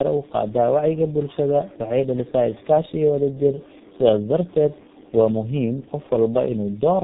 sare u qaadaa wacyiga bulshada, waxayna dhalisaa is-kaashi iyo wadajir. Sidaas darteed, waa muhiim qof walba inuu door